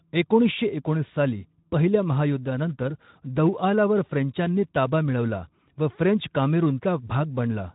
एकोणीसशे एकोणीस साली पहिल्या महायुद्धानंतर दौआलावर फ्रेंचांनी ताबा मिळवला व फ्रेंच कामेरूनचा भाग बणला.